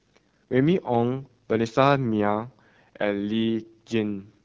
Remy Ong Vanessa Mae and Lee Tjin